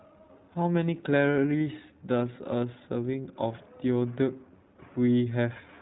How Many Calories Does A Serving of Deodeok Gui Have